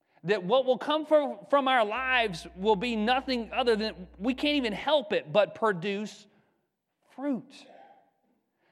That what will come from, from our lives will be nothing other than, we can't even help it, but produce fruit.